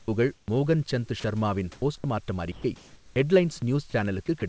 புகழ் மோகன் சந்த் ஷர்மாவின் போஸ்ட் மார்ட்டம் அறிக்கை ஹெட் லைன்ஸ் நியூஸ் சானலுக்குக்